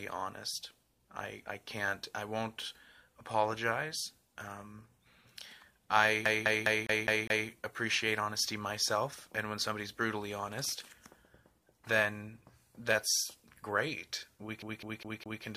honest. I, I can't, I won't apologize. Um, I appreciate honesty myself, and when somebody's brutally honest, then that's great. We can